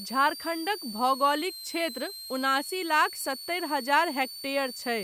झारखण्डक भौगोलिक क्षेत्र उनासी लाख सत्तरि हजार हेक्टेयर छै।